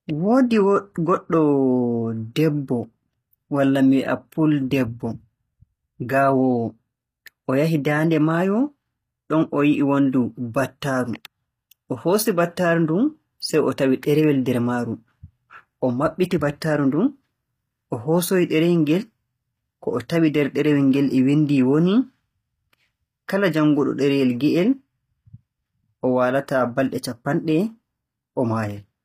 Woodi goɗɗo debbo walla mi wi'a puldebbo, gaawoowo, o yahi daande maayo. Ɗon o yi'i wonndu battaaru. O hoosi battaaru ndun, sey o tawi ɗerewel nder maaru. O maɓɓiti battaaru ndun, o hoosoyi ɗerewel ngel. Ko o tawi ɗerewel ngel e winndii woni "kala jannguɗo ɗerewel nge'el o waalataa balɗe cappanɗe o maayay".